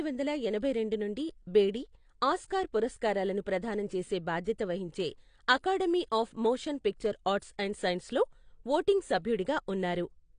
వందల ఎనభై రెండు నుండి బేడీ, ఆస్కార్ పురస్కారాలను ప్రదానం చేసే బాధ్యత వహించే academy of motion picture arts and సైన్సెస్లో ఓటింగ్ సభ్యుడిగా ఉన్నారు.